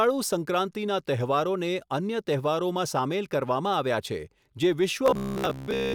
શિયાળું સંક્રાંતિનાં તહેવારોને અન્ય તહેવારોમાં સામેલ કરવામાં આવ્યા છે, જે વિશ્વભરના વિવિધ